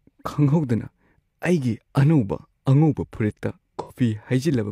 ꯈꯪꯍꯧꯗꯅ ꯑꯩꯒꯤ ꯑꯅꯧꯕ ꯑꯉꯧꯕ ꯐꯨꯔꯤꯠꯇ ꯀꯣꯐꯤ ꯍꯩꯖꯤꯜꯂꯕ